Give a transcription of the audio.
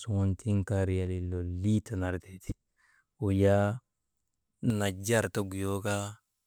saasuŋun tiŋ kaa riyalii lolii tanartee ti. Wujaa najjar ta guyoo kaa,